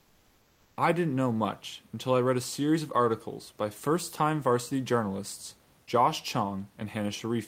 I didn't know much until I read a series of articles by first time varsity journalists Josh Chong and Hana Sharifi.